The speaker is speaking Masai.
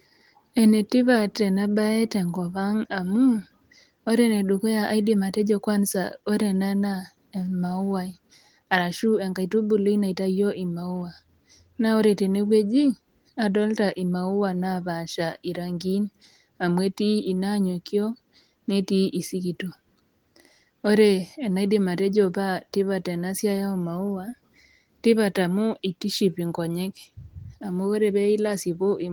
Enetipat enabae tenkopang amu ore enedukuya kwanza naa aidim atejo ,ore ena naa emauai arashu enkaitubului naitayio imaua naa ore tenewueji adolta imaua napasha irankin amu etii inanyokio netii isikitok . Ore enaidim atejo paa tipat enasiai omaua , enetipat amu itiship inkonyek amu ore pilo asipu